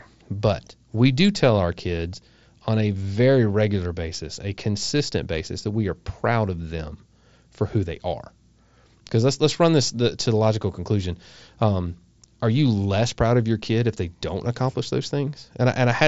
but we do tell our kids – on a very regular basis, a consistent basis, that we are proud of them for who they are. Because let's let's run this the, to the logical conclusion. Um, are you less proud of your kid if they don't accomplish those things? And I, and I had